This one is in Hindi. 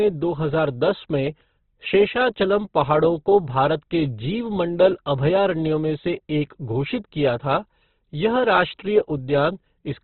दो हजार दस में शेषाचलम पहाड़ों को भारत के जीवमंडल अभयारण्यों में से एक घोषित किया था, यह राष्ट्रीय उद्यान इसका